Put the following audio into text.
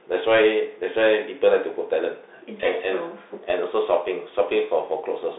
that's why that's why people like to go Thailand and and and also shopping shopping for for clothes